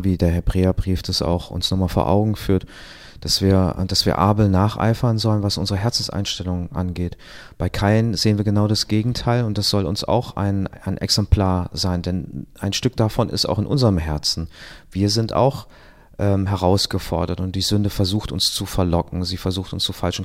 wie der Hebräerbrief das auch uns nochmal vor Augen führt, dass wir, dass wir Abel nacheifern sollen, was unsere Herzenseinstellungen angeht. Bei Kain sehen wir genau das Gegenteil und das soll uns auch ein, ein Exemplar sein, denn ein Stück davon ist auch in unserem Herzen. Wir sind auch ähm, herausgefordert und die Sünde versucht uns zu verlocken, sie versucht uns zu falschen